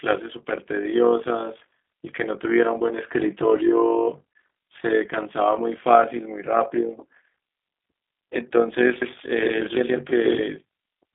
clases súper tediosas, el que no tuviera un buen escritorio se cansaba muy fácil, muy rápido. Entonces, eh, yo siento que